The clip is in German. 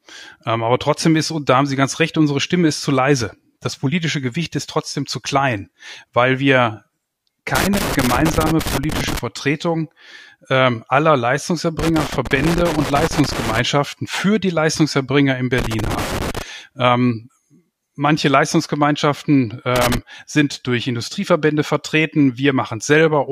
Ähm, aber trotzdem ist, und da haben Sie ganz recht, unsere Stimme ist zu leise das politische Gewicht ist trotzdem zu klein, weil wir keine gemeinsame politische Vertretung ähm, aller Leistungserbringer, Verbände und Leistungsgemeinschaften für die Leistungserbringer in Berlin haben. Ähm, Manche Leistungsgemeinschaften ähm, sind durch Industrieverbände vertreten. Wir machen es selber